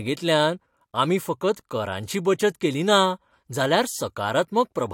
देणगेंतल्यान आमी फकत करांची बचत केलीना जाल्यार सकारात्मक